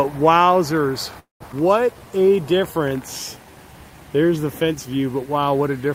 But wowzers, what a difference. There's the fence view, but wow, what a